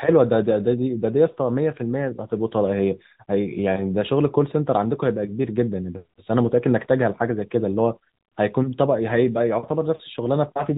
حلوه ده ده ده دي ده دي يا اسطى 100% هتبقى طالعه هي هي- يعني ده شغل الكول سنتر عندكم هيبقى كبير جدا بس انا متاكد انك تجهل حاجه زي كده اللي هو هيكون طبق هيبقى يعتبر نفس الشغلانه بتاعتي دي